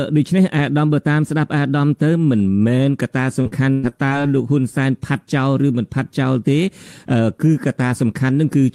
ដូច្នេះអាដាមបើតាមស្ដាប់អាដាមទៅមិនមែនកត្តាសំខាន់ថាតើលោកហ៊ុនសែនផាត់ចោលឬមិនផាត់ចោលទេគឺកត្តាសំខាន់នឹងគឺ